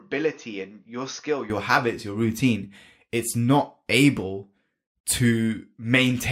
ability and your skill, your habits, your routine. It's not able to maintain